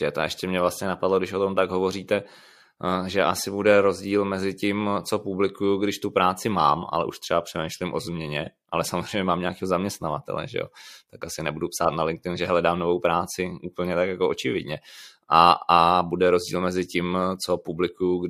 a ještě mě vlastně napadlo, když o tom tak hovoříte, že asi bude rozdíl mezi tím, co publikuju, když tu práci mám, ale už třeba přemýšlím o změně, ale samozřejmě mám nějakého zaměstnavatele, že jo, tak asi nebudu psát na LinkedIn, že hledám novou práci, úplně tak jako očividně. A, a bude rozdíl mezi tím, co publikuju,